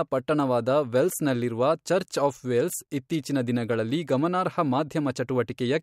ಪಟ್ಟಣವಾದ ವೆಲ್ಸ್ನಲ್ಲಿರುವ church of Wells ಇತ್ತೀಚಿನ ದಿನಗಳಲ್ಲಿ ಗಮನಾರ್ಹ ಮಾಧ್ಯಮ ಚಟುವಟಿಕೆಯ